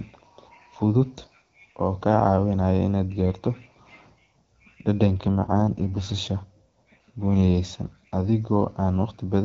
basasha, adhigo aan waqti badan